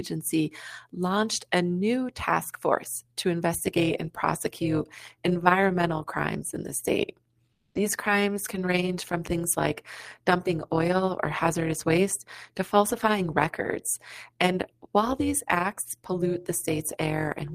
Agency launched a new task force to investigate and prosecute environmental crimes in the state. These crimes can range from things like dumping oil or hazardous waste to falsifying records. And while these acts pollute the state's air and water